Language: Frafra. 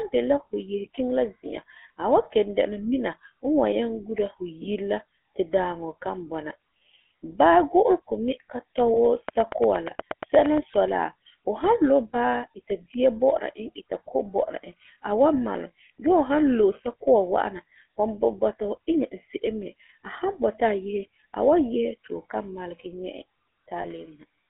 de la fu yese kiŋɛ la zi'a,a wan kelum dɛna mina n wan nyaŋɛ gura fu yire la ti dãaŋɔ kan bɔna. Baa gu'ulegɔ me ka tɔi wuu sakua la sɛla n sɔi la ,fu san lu baa ita dia bɔ'ɔra e ita ko'om bɔ'ɔra e a wan malum gee fu san lo'e sakua wa'am na san pugum bɔta iŋɛ e la se'em me ,a san bɔta a yese, a wan yese ti fu kan malegum nyɛ ti a lebe na.